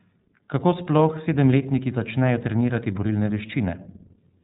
Kako sploh sedemletniki začnejo trenirati borilne veščine?